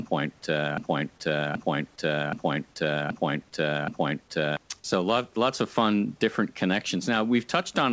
point, uh, so lots of fun, different connections. Now we've touched on